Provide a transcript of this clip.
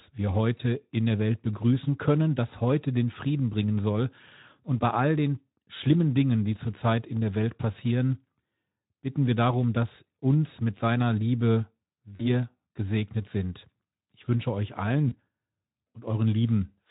wir heute in der Welt begrüßen können, das heute den Frieden bringen soll und bei all den schlimmen Dingen, die zurzeit in der Welt passieren, bitten wir darum, dass uns mit seiner Liebe wir gesegnet sind. Ich wünsche euch allen und euren Lieben